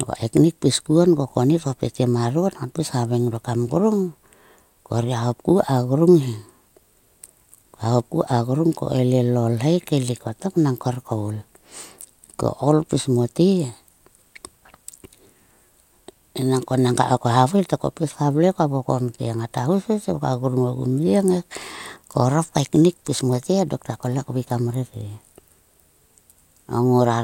Ko kaiknik pis kuon ko konit hop marot. Ngat hop haveng dok kam grung. Ko her gia hopku ka grung he. Koa hopku ka grung, ko kaelel o lheik kaelik kotok nang ko her koul. Ko koul pis mote, enangko nanga ko havei koa pis ka vle koa vokom te ngata hus hus ko koa grung ogu mye ngai korop kaiknil pis mote dokta kole kveik kam rere. Nang ngora